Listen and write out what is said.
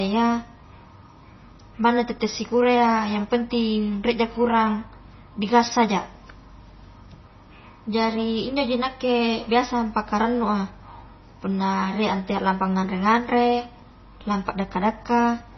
iya, manna tette sikura iya yang penting rie ja ku urang di gas saja, jari injoji nakke biasa pakarannua punna rie antea lampa nganre-nganre, lampa dakka-dakka,